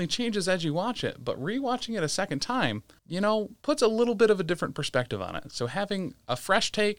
changes as you watch it, but rewatching it a second time, you know, puts a little bit of a different perspective on it. So having a fresh take